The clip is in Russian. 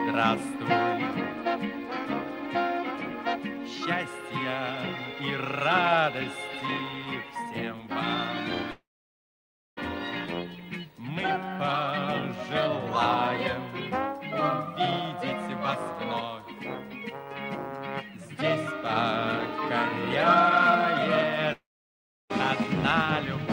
здравствуй. Счастья и радости всем вам. Мы пожелаем увидеть вас вновь. Здесь покоряет одна